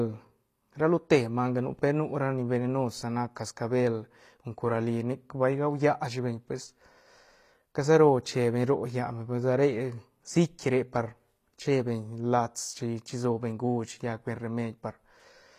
ra lo te manga nu per nu ra ni venenos sa nac cascabel corali nic bal gualla shi beñ pues caso ro che beñ roc rianla pues sa re sitc re par che beñ lats chi- chi sobeñ jush llac beñ remeid par